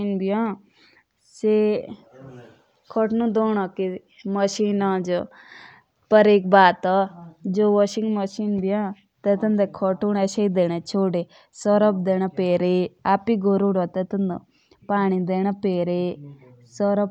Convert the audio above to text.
भी तो बहुत धोनो की मशीन है। तो तेंदे खोतुन ईसि देने डाली सर्राफ देना पेरे पानी देना पेरे टीबी खोतुन